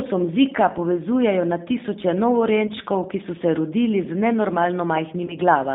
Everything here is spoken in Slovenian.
zika povezujejo na tisoče novorojenčkov, ki so se rodili z nenormalno majhnimi glavami.